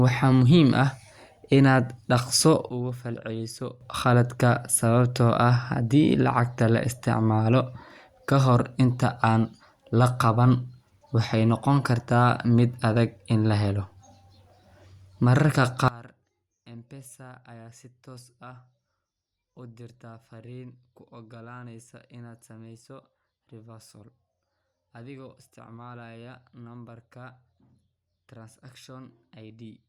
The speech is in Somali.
Waxaa muhiim ah inaad dhaqso uga falceliso khaladka, sababtoo ah haddii lacagta la isticmaalo ka hor inta aan la qaban, waxay noqon kartaa mid adag in la helo. Mararka qaar, M-Pesa ayaa si toos ah u soo dirta fariin kuu oggolaaneysa inaad samayso reversal adigoo isticmaalaya nambarka transaction ID.